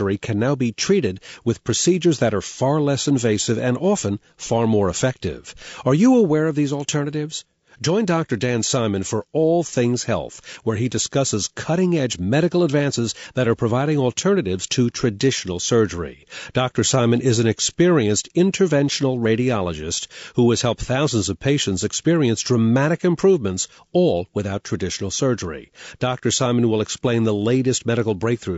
can now be treated with procedures that are far less invasive and often far more effective. Are you aware of these alternatives? Join Dr. Dan Simon for All Things Health, where he discusses cutting edge medical advances that are providing alternatives to traditional surgery. Dr. Simon is an experienced interventional radiologist who has helped thousands of patients experience dramatic improvements, all without traditional surgery. Dr. Simon will explain the latest medical breakthroughs